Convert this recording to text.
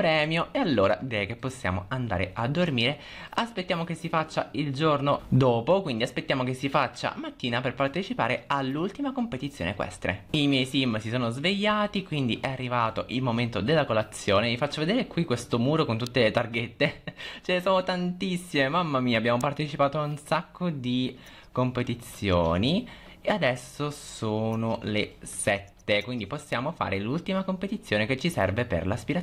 premio e allora direi che possiamo andare a dormire. Aspettiamo che si faccia il giorno dopo, quindi aspettiamo che si faccia mattina per partecipare all'ultima competizione equestre. I miei sim si sono svegliati, quindi è arrivato il momento della colazione. Vi faccio vedere qui questo muro con tutte le targhette. Ce ne sono tantissime, mamma mia, abbiamo partecipato a un sacco di competizioni. E adesso sono le 7 7, quindi possiamo fare l'ultima competizione che ci serve per